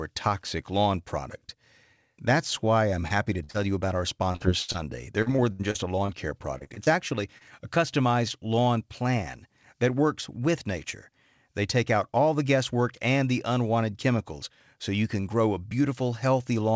or toxic lawn product. That's why I'm happy to tell you about our sponsor, Sunday. They're more than just a lawn care product, it's actually a customized lawn plan that works with nature. They take out all the guesswork and the unwanted chemicals so you can grow a beautiful, healthy lawn